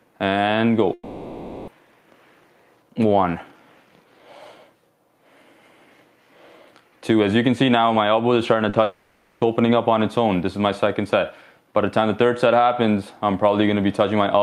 and go. One. two. As you can see now, my elbow is starting to touch opening up on its own. This is my second set. By the time the third set happens, I'm probably gonna be touching my